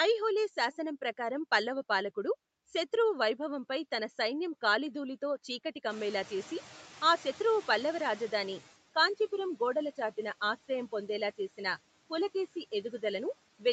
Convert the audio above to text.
ఐహోళే శాసనం ప్రకారం పల్లవ పాలకుడు, శతృవు వైభవంపై తన సైన్యం కాలిధూళితో చీకటికమ్మేలా చేసి, ఆ శతృవు పల్లవ రాజధాని కాంచీపురం గోడల చాటున ఆశ్రయం పొందేలా చేసిన పులకేశి ఎదుగుదలను